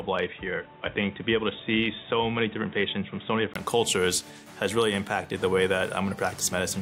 of life here. I think to be able to see so many different patients from so many different cultures has really impacted the way that I'm going to practice medicine